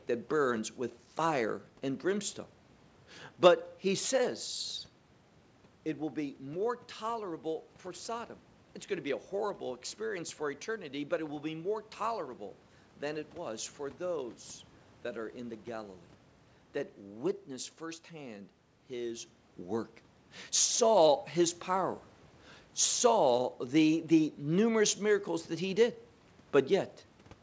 that burns with fire and brimstone. But he says it will be more tolerable for Sodom. It's going to be a horrible experience for eternity, but it will be more tolerable than it was for those that are in the Galilee that witness firsthand his work, saw his power, saw the, the numerous miracles that he did. But yet,